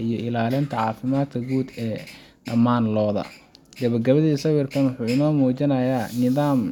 iyo ilaalinta caafimaadka guud ee dhamaan lo’da. Gabagabadii, sawirkan wuxuu inoo muujinayaa nidaam